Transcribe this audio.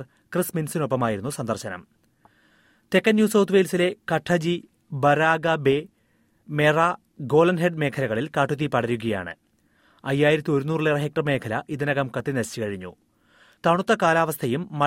Chris മിൻസിനൊപ്പമായിരുന്നു സന്ദർശനം തെക്കൻ ന്യൂ സൗത്ത് വെയിൽസിലെ കഠജി ബരാഗ ബേ മെറ ഗോലൻ ഹെഡ് മേഖലകളിൽ കാട്ടുതീ പടരുകയാണ് അയ്യായിരത്തി ഒരുന്നൂറിലേറെ ഹെക്ടർ മേഖല ഇതിനകം കത്തിനശിച്ചു കഴിഞ്ഞു തണുത്ത കാലാവസ്ഥയും